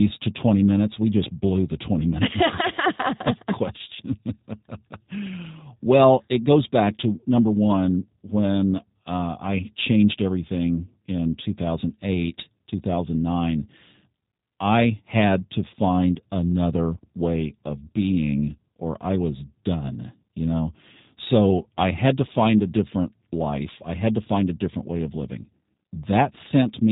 these to 20 minutes. We just blew the 20 minute question. well, it goes back to number one when uh, I changed everything in 2008, 2009. I had to find another way of being, or I was done, you know? So I had to find a different life. I had to find a different way of living that sent me